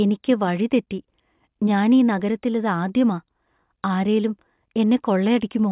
എനിക്ക് വഴി തെറ്റി. ഞാൻ ഈ നഗരത്തിൽ ഇതാദ്യമാ. ആരേലും എന്നെ കൊള്ളയടിക്കുമോ?